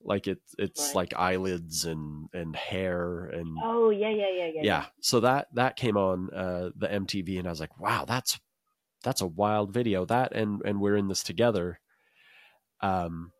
like it it's right. like eyelids and and hair and oh yeah yeah yeah yeah yeah so that that came on uh the mtv and i was like wow that's that's a wild video that and and we're in this together um